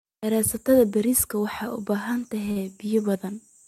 Beerista bariiska waxay u baahan tahay biyo badan.